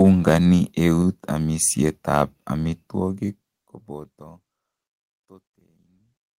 Ungani eut amisyet ap amitwoik kopoto ptotein